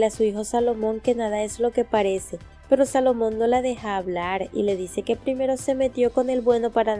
a su hijo Salomón que nada es lo que parece, pero Salomón no la deja hablar y le dice que primero se metió con el bueno para